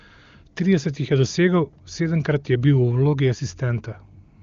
Trideset jih je dosegel, sedemkrat je bil v vlogi asistenta.